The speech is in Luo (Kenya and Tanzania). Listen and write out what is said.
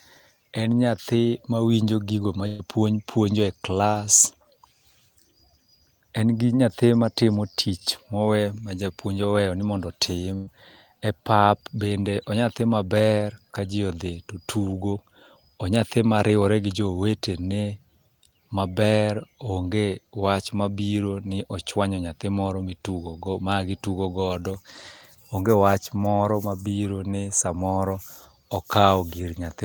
, en nyathi mawinjo gigo ma japuonj puonjo e klas, en nyathi matimo tich mowe ma japuonj oweyo ni mondo otim e pap bende onya thi maber kajii odhi totugo onya thi mariwore gi jowetene maber, onge wach mabiro ni ochwanyo nyathi moro ma itugo go mane gitugo godo onge wach mabiro ni samoro okawo gir nyathi